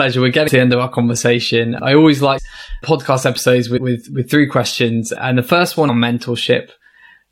pleasure. We're getting the end of our conversation. I always like podcast episodes with with, with three questions, and the first one mentorship.